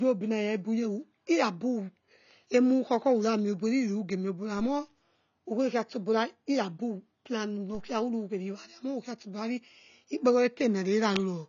supegare memireka likabyemur deskovami obora ikinegemioba ramie amo ukheki sobong likpabe pome loukia ikury keriwari amie ukhisopors ari reva